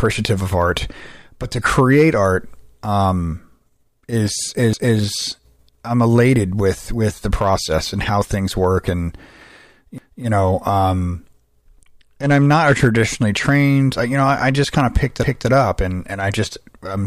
appreciative of art, but to create art, um, is, is, I'm elated with, with the process and how things work, and, you know, um, and I'm not a traditionally trained, I, you know, I, I just kind of picked it up, and, and I just, I'm